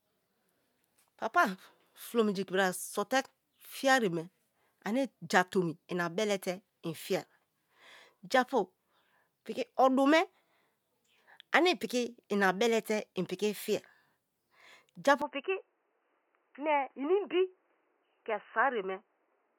papa fulo minji bra sote fiye ye me ane ja tomi i na belete i foye japa odume ane i piki ina bele te i piki fiye. Japu piki me i inbi ke soi ye me